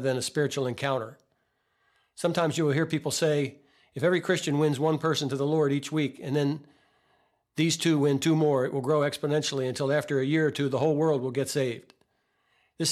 than a spiritual encounter. Sometimes you will hear people say, if every Christian wins one person to the Lord each week and then these two win two more, it will grow exponentially until after a year or two, the whole world will get saved. This